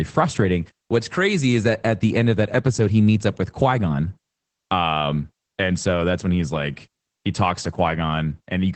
frustrating. What's crazy is that at the end of that episode, he meets up with Qui Gon, um, and so that's when he's like, he talks to Qui Gon, and you